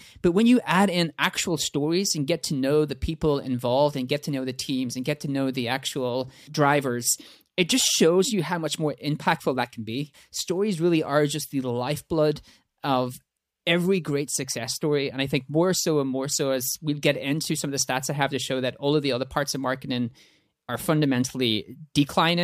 But when you add in actual stories and get to know the people involved and get to know the teams and get to know the actual drivers, it just shows you how much more impactful that can be. Stories really are just the lifeblood of every great success story. And I think more so and more so as we get into some of the stats I have to show that all of the other parts of marketing are fundamentally declining